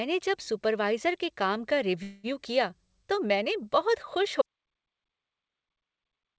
मैंने जब सुपरवाइज़र के काम का रीव्यू किया तो मैंने बहुत खुश